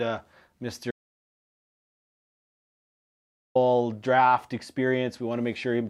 into Mr. Bowl draft experience. We want to make sure you